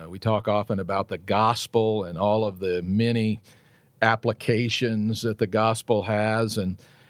we talk often about the gospel and all of the many applications that the gospel has. And,